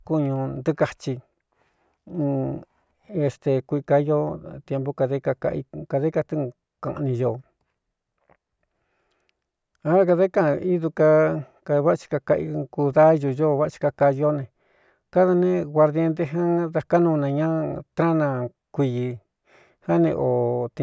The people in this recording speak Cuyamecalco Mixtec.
kúñū ntɨɨkachi este kui ka io tiepú kd ꞌkādé katɨɨn kaꞌni ño a ra kadá ka idu ka kadvá ti kakaꞌi kudañu ñoo váꞌ ti kakayó ne káda ne guardien de jan da ká nuu na ña tráána kuiī já ne o te